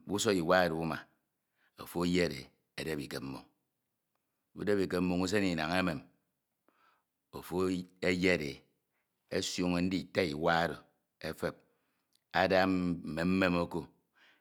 usoi iwa oro uma ofo eyed e edebi ke mmeñ. Udebi ke mmoñ usem inañ, emem. Ofo eyed e osioña ndital iwa oro efep, ada mmem mmem oko